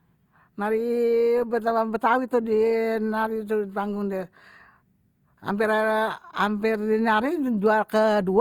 Nari betawi tuh die ampe juara ke dua